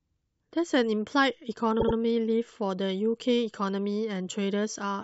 that's an implied economy lift for the U K economy and traders are